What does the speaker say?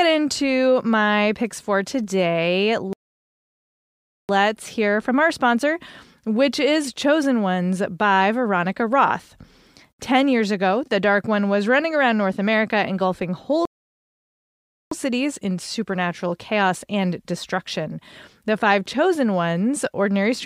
into my picks for today, let's hear from our sponsor, which is Chosen Ones by Veronica Roth. 10 years ago, the Dark One was running around North America, engulfing whole cities in supernatural chaos and destruction. The five chosen ones, ordinary